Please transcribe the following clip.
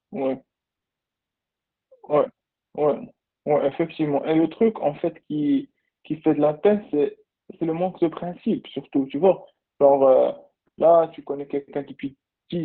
ouais. Ouais, ouais, ouais, effectivement. Et le truc, en fait, qui, qui fait de la peine, c'est, c'est le manque de principe, surtout, tu vois. Genre, euh, là, tu connais quelqu'un depuis 10